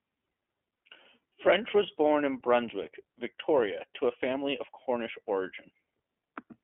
French was born in Brunswick, Victoria to a family of Cornish origin.